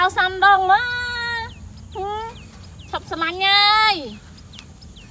លសំដងមើឈប់ស្មាញ់អើយ